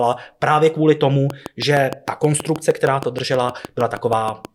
právě kvůli tomu, že ta konstrukce, která to držela, byla taková